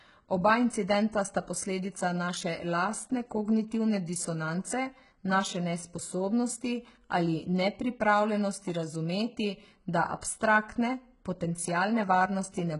Oba incidenta sta posledica naše lastne kognitivne disonance, naše nesposobnosti ali nepripravljenosti razumeti, da abstraktne, potencialne varnosti ne